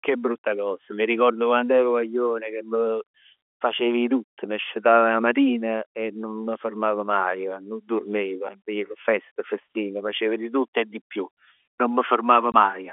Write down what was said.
che brutta cos. M'arricord quann ero guaglione che m' facev 'e tutto, m' scetav 'a matin e nun m' fermav maje. Nun durmev, feste, festin, facevo di tutto e di più. Nun m' fermav maje,